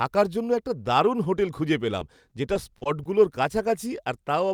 থাকার জন্য একটা দারুণ হোটেল খুঁজে পেলাম যেটা স্পটগুলোর কাছাকাছি আর তাও